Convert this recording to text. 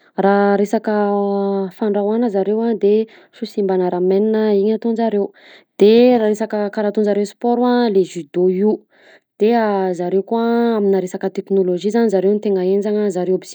raha resaka fandrahoana zareo de sushi mbana ramen a io ataonjareo de resaka karaha ataonjareo sport a le judo io de a zareo koa amina resaka technologie zany zareo no tena enjana zareo aby si